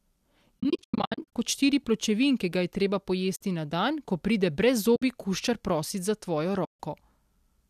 Nič manj kot štiri pločevinke ga je treba pojesti na dan, ko pride brezzobi kuščar prosit za tvojo roko.